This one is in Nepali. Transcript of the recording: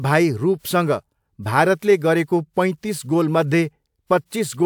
भाइ रूपसँग भारतले गरेको पैँतिस गोलमध्ये पच्चिस